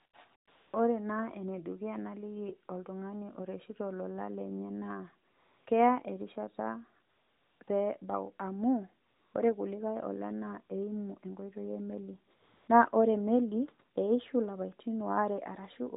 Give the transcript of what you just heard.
Ore naa enedukuya naliki oltung'ani oreshito olola lenye naa, kea erishata peebau. Amu, ore kulikae ola naa eimu enkoitoi emeli, naa ore emeli, eishu lapaitin waare arashu